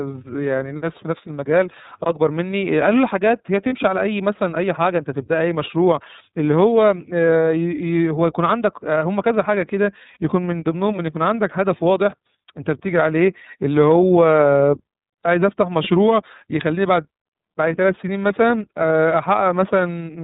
ز- يعني ناس في نفس المجال اكبر مني قالوا لي حاجات هي تمشي على اي مثلا اي حاجه انت تبدا اي مشروع اللي هو آه، ي- ي- هو يكون عندك آه، هم كذا حاجه كده يكون من ضمنهم ان يكون عندك هدف واضح انت بتجري عليه اللي هو آه، عايز افتح مشروع يخليني بعد بعد ثلاث سنين مثلا آه، احقق مثلا مم،